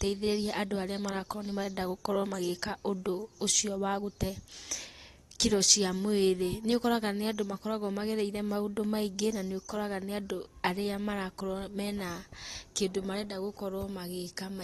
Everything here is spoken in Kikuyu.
hagĩteithĩrĩria andũ arĩa marakorwo nĩmarenda gũkorwo magĩka ũndũ ũcio wa gũte kiro cia mwĩrĩ. Nĩũkoraga nĩ andũ makoragwo magereire maũndũ maingĩ, na nĩũkoraga nĩ andũ arĩa marakorwo mena kindũ marenda gũkorwo magĩka